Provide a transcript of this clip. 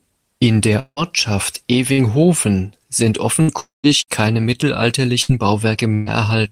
In der Ortschaft Evinghoven sind offenkundig keine mittelalterlichen Bauwerke mehr erhalten.